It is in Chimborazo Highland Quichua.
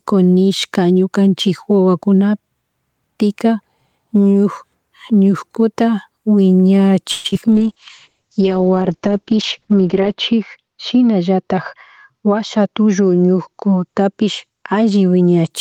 nishka ñukanchik wawakunapika ñuk ñukuta wichikmi, yawartapish migrachik shinallatak washa tullu ñukkutapísh alli wiñachik